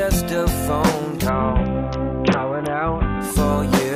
just a phone call Calling out for you